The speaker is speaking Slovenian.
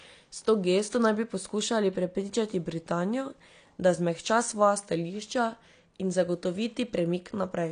S to gesto naj bi poskušali prepričati Britanijo, da zmehča svoja stališča, in zagotoviti premik naprej.